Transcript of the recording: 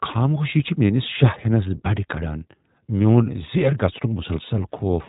خاموشی چھِ میٲنِس شاہ ہینس بٕڈِ كران ، میون زیر گژھنٗك مٗسلسل خوف ۔